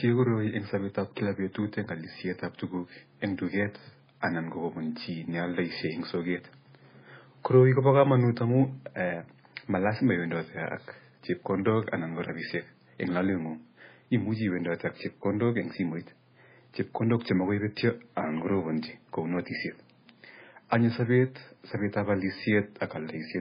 koroi eng' sobetab kila betut eng alisietab tuguk eng duket anan kokobunji nealdaishe eng sooget. Koroii kobokamanut amu malazima iwendote ak chepkondok anan ko rabishek eng loleng'ung'. Imuchi iwendote ak chepkondok eng simoot chepkondok che makoibetyo anan korobonji kouu notisiek. Anyi sobeet sobeetab alishet ak aldaishet